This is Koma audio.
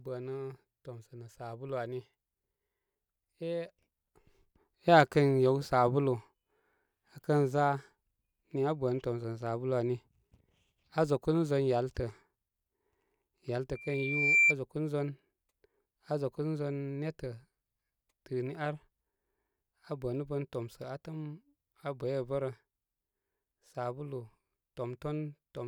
bə nə tomsə nə sabulu ani eé akən yew sabulu, aa kən za, nii aa bə nə tomsə nə sabulu ani aa zokunuzon yaltə, yaltə kən yú aa zokunu zon, aa zokunu zən nétə tɨni ar aa bənu bən tomsə atəm abəybəbərə. Sabulu tomton